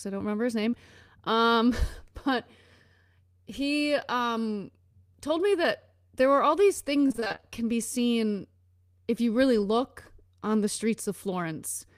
I don't remember his name. Um, but he um, told me that there were all these things that can be seen if you really look on the streets of Florence.